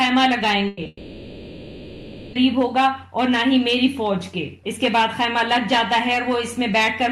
خیمہ لگائیں گے قریب ہوگا اور نہ ہی میری فوج کے اس کے بعد خیمہ لگ جاتا ہے اور وہ اس میں بیٹھ کر